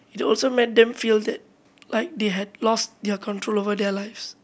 it also made them feel like they had lost their control over their lives